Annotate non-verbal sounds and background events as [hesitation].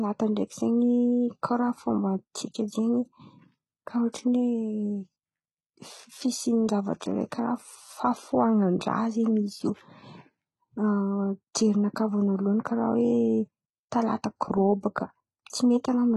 talata ndraiky zen̈y karàha fômba tsika zen̈y karàha ohatra oe fisian-javatra raiky karàha fahafoan̈an-draha zen̈y izy io. [hesitation] jerinakà vônaloan̈y karàha oe talata korôbaka, tsy mety